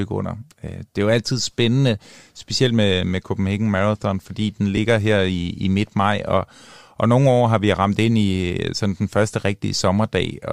under. Øh, det er jo altid spændende, specielt med, med Copenhagen Marathon, fordi den ligger her i, i midt maj, og og nogle år har vi ramt ind i øh, sådan den første rigtige sommerdag, og